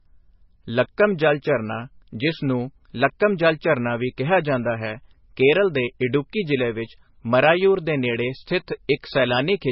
ਲੱਕਮ ਜਲ ਝਰਨਾ, ਜਿਸ ਨੂੰ ਲੱਕਮ ਜਲ ਝਰਨਾ ਵੀ ਕਿਹਾ ਜਾਂਦਾ ਹੈ, ਕੇਰਲ ਦੇ ਇਡੁੱਕੀ ਜ਼ਿਲ੍ਹੇ ਵਿੱਚ ਮਰਾਯੂਰ ਦੇ ਨੇੜੇ ਸਥਿਤ ਇੱਕ ਸੈਲਾਨੀ